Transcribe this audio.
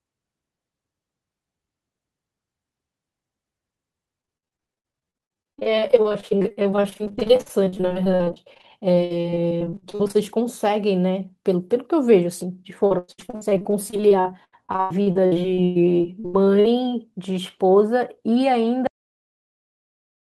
É, eu acho, engra- eu acho interessante, na verdade, é, que vocês conseguem, né? Pelo, pelo que eu vejo, assim, de fora, vocês conseguem conciliar a vida de mãe, de esposa e ainda